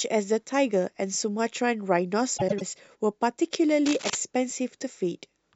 as the tiger and Sumatran rhinoceros were particularly expensive to feed